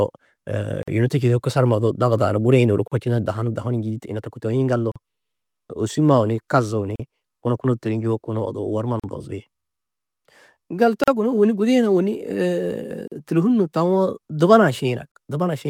gunu su čîde kusar numa odu dogud-ã ni guri-ĩ ni ôro kôčino ni dahu ni dahu ni njîdi čî, yunu toi yiŋgaldu ôbusu mau ni kazuũ ni kunu kunu du torîi njûwo kunu odu owor numa ni bozui, gali to gunú ôwonni gudi-ĩ ôwonni tôlhun nu taũwo dubana šiî yinak, dubana šiî